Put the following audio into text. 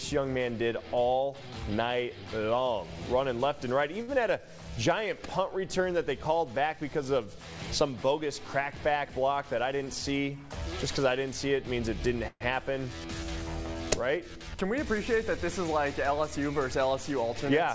young man did all night long, running left and right. Even at a giant punt return that they called back because of some bogus crackback block that I didn't see. Just because I didn't see it means it didn't happen right? Can we appreciate that this is like LSU versus LSU alternates? Yeah,